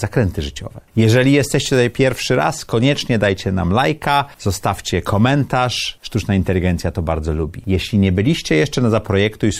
zakręty życiowe. Jeżeli jesteście tutaj pierwszy raz, koniecznie dajcie nam lajka, zostawcie komentarz. Sztuczna inteligencja to bardzo lubi. Jeśli nie byliście jeszcze na